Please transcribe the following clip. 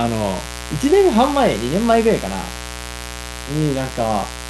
の、1年半前、2年前ぐらいかな、になんか、